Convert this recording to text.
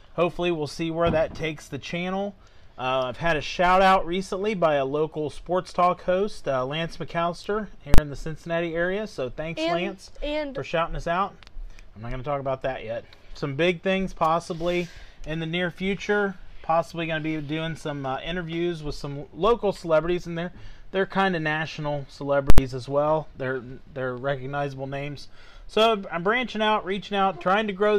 Hopefully we'll see where that takes the channel. Uh, I've had a shout out recently by a local sports talk host, uh, Lance McAllister, here in the Cincinnati area. So thanks, and, Lance, and for shouting us out. I'm not going to talk about that yet. Some big things possibly in the near future. Possibly going to be doing some uh, interviews with some local celebrities, and they're they're kind of national celebrities as well. They're they're recognizable names. So I'm branching out, reaching out, trying to grow